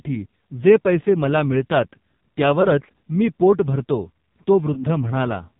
जे पैसे मला मिळतात, त्यावरच मी पोट भरतो तो वृद्ध म्हणाला.